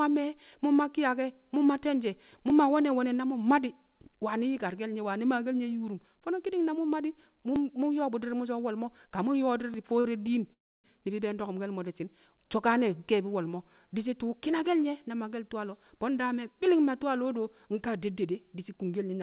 ma me̱e̱, mu̱ ma ki̱yake̱, mu̱ ma te̱nje̱, mu̱ ma we̱ne̱ we̱ne̱, na mu̱ mma di̱, wani̱ yi̱karke̱l nye̱, wani̱ maake̱l nye̱ yuurum. Fo̱no̱ ki̱ni̱ng na mu̱ mma di̱, mu̱ mu̱ nyo̱o̱ bu̱ di̱r mu̱ so̱ nwo̱l mo̱, ka mu̱ nyo̱o̱ di̱r di̱ fo̱o̱re̱ diin ni̱bi̱ be̱ ndo̱ku̱mke̱l mo̱, di̱shi̱n so̱kane̱ nke̱e̱bi̱ wo̱lmo̱. Di̱shi̱ tu̱u̱ ki̱nake̱l nye̱ na ma tu̱u̱ a lo̱o̱. Fo̱n daa me̱ bi̱li̱n ma tu̱u̱ a lo̱o̱ do nkaa deddede, di̱shi̱ kungkel nye̱